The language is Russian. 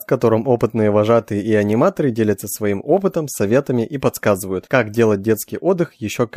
в котором опытные вожатые и аниматоры делятся своим опытом, советами и подсказывают, как делать детский отдых еще